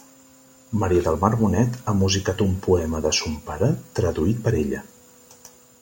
Maria del Mar Bonet ha musicat un poema de son pare traduït per ella.